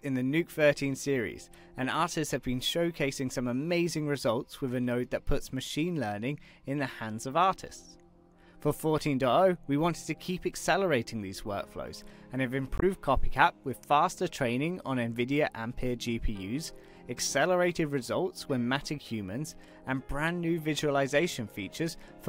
in the Nuke 13 series, and artists have been showcasing some amazing results with a node that puts machine learning in the hands of artists. For 14.0, we wanted to keep accelerating these workflows and have improved Copycat with faster training on NVIDIA Ampere GPUs accelerated results when matting humans, and brand new visualization features for